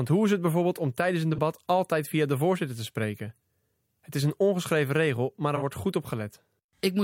hoe is het bijvoorbeeld om tijdens een debat altijd via de voorzitter te spreken? Het is een ongeschreven regel, maar er wordt goed op gelet. Ik moest